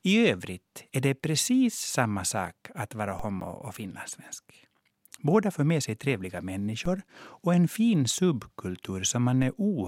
i övrigt är det precis samma sak att vara homo och finlandssvensk. Båda för med sig trevliga människor och en fin subkultur som man är oerhört